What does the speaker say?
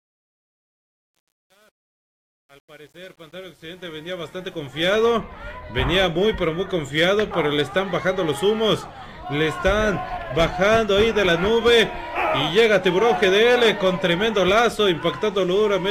cuidado porque se acaba de equivocar. Al parecer, Pantano Occidente venía bastante confiado. Venía muy, pero muy confiado. Pero le están bajando los humos. Le están bajando ahí de la nube. Y llega Tiburón este GDL con tremendo lazo, impactándolo